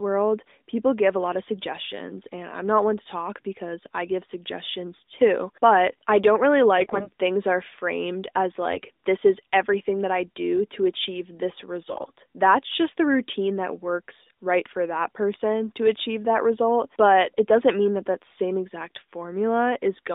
world. People give a lot of suggestions and I'm not one to talk because I give suggestions too. But I don't really like when things are framed as like this is everything that I do to achieve this result. That's just the routine that works right for that person to achieve that result, but it doesn't mean that that same exact formula is